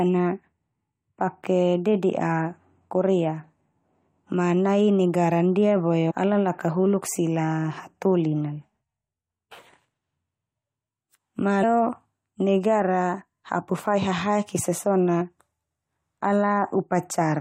na pake dedea Korea. Ma nai negara ndia boe ala lakahuluk sila hatolin al. Ma leo negara hapu fai hahaek esa so na ala upacara,